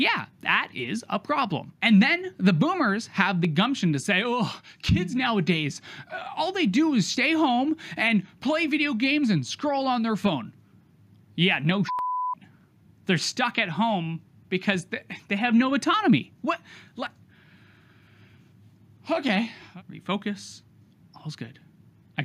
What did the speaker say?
Yeah, that is a problem. And then the boomers have the gumption to say, "Oh, kids nowadays, uh, all they do is stay home and play video games and scroll on their phone." Yeah, no they're stuck at home because they, they have no autonomy. What? Like, okay, refocus. All's good.